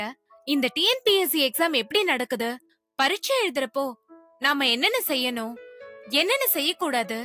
இந்த TNPSC exam எப்படி நடக்குது பரீட்சை எழுதுறப்போ நாம என்னென்ன செய்யணும் என்னென்ன செய்யக்கூடாது